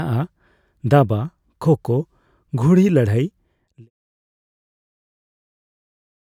ᱢᱮᱱᱟᱜᱼᱟ ᱫᱟᱵᱟ, ᱠᱷᱳᱼᱠᱷᱳ, ᱜᱷᱩᱲᱤ ᱞᱟᱹᱲᱦᱟᱹᱭ, ᱞᱮᱜ ᱠᱤᱨᱠᱮᱴ, ᱯᱳᱞᱳ ᱠᱷᱮᱞᱟ, ᱥᱱᱩᱠᱟᱨ